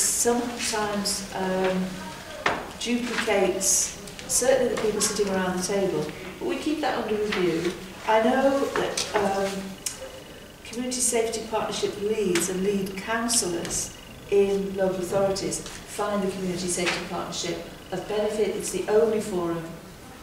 sometimes um, duplicates certainly the people sitting around the table. But we keep that under review. I know that um, Community Safety Partnership leads and lead councillors in local authorities find the Community Safety Partnership of benefit. It's the only forum